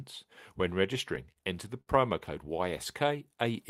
When registering, enter the promo code YSKAEE